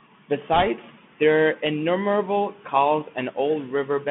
Besides, there are innumerable Khals and old riverbeds